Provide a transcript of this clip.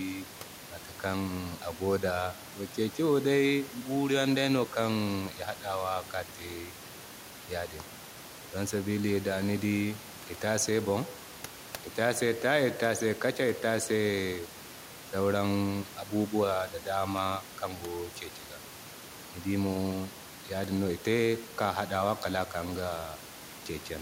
mata kan no ago da. To keke wo day guuruyan day no kan i hadawa ka te ya din. Don sabili da ni dii ite ase bon, ite ase taya, ite kaca, ite ase sauran abubuwa da dama kan go keke ga. Ni dii mo yadin no ite ka hadawa kala ka iŋga kekenta